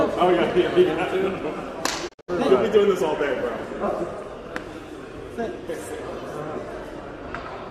oh yeah, yeah, yeah. we will be doing this all day, bro.